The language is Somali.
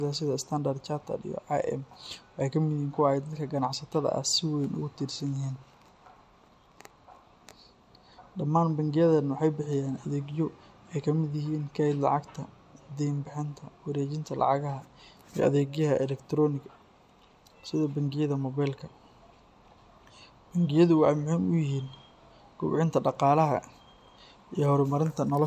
sida Standard Chartered iyo I&M waxay kamid yihiin kuwa ay dadka ganacsatada ah si weyn ugu tiirsan yihiin. Dhammaan bangiyadan waxay bixiyaan adeegyo ay kamid yihiin kaydka lacagta, deyn bixinta, wareejinta lacagaha, iyo adeegyada elektarooniga ah sida bangiyada moobilka. Bangiyadu waxay muhiim u yihiin kobcinta dhaqaalaha iyo horumarinta nolosha